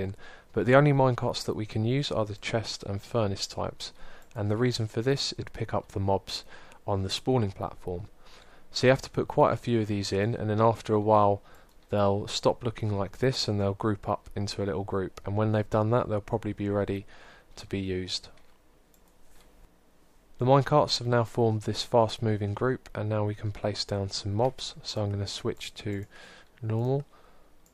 in, but the only minecarts that we can use are the chest and furnace types. And the reason for this is would pick up the mobs on the spawning platform. So you have to put quite a few of these in, and then after a while, they'll stop looking like this and they'll group up into a little group. And when they've done that, they'll probably be ready to be used. The minecarts have now formed this fast moving group and now we can place down some mobs. So I'm going to switch to normal